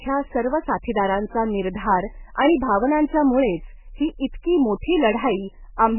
सर्व साथीदारांचा निर्धार आणि भावनांच्यामुळेच ही इतकी मोठी लढाई आम्ही